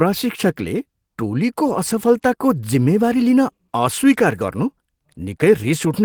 प्रशिक्षकले टोलीको असफलताको जिम्मेवारी लिन अस्वीकार गर्नु निकै रिस उठ्ने